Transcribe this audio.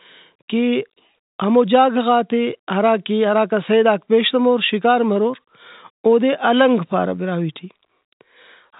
کہ ہمو جاگہ غاتے ہرا کہ ہراکا سیداک پیشتمور شکار مرور اودے ہلنگ پارہ براہوئی ٹی